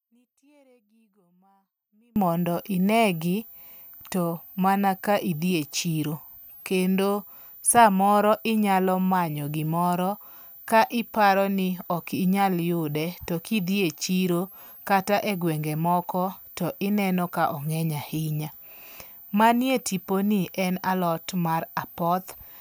mimondo inegi to mana ka idhi e chiro. Kendo samoro inyalo manyo gimoro ka iparo ni ok inyal yude to kidhi e chiro kata e gwenge moko to ineno ka ong'eny ahinya. Manie tipo ni en alot mar apoth.